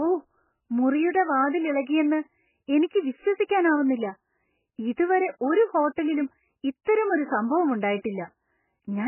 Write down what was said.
ഓ, മുറിയുടെ വാതിൽ ഇളകിയെന്ന് എനിക്ക് വിശ്വസിക്കാനാവുന്നില്ല! ഇതുവരെ ഒരു ഹോട്ടലിലും ഇത്തരമൊരു സംഭവം ഉണ്ടായിട്ടില്ല. ഞാൻ